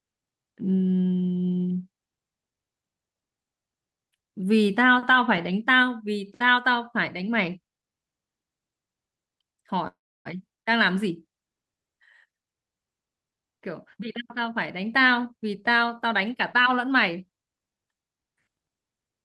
Ừm, vì tao tao phải đánh tao, vì tao tao phải đánh mày. Hỏi, đang làm gì? Kiểu, vì tao tao phải đánh tao, vì tao tao đánh cả tao lẫn mày.